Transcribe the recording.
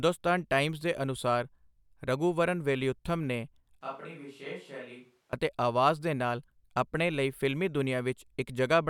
Hindustan Times ਦੇ ਅਨੁਸਾਰ, ਰਘੁਵਰਨ ਵੇਲਯੁਥਮ ਨੇ ਆਪਣੀ ਵਿਸ਼ੇਸ਼ ਸ਼ੈਲੀ ਅਤੇ ਆਵਾਜ਼ ਦੇ ਨਾਲ ਆਪਣੇ ਲਈ ਫ਼ਿਲਮੀ ਦੁਨੀਆਂ ਵਿੱਚ ਇੱਕ ਜਗ੍ਹਾ